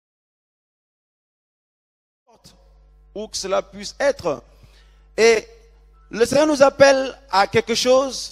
de nos amis, de notre entourage, peu importe où que cela puisse être. Et le Seigneur nous appelle à quelque chose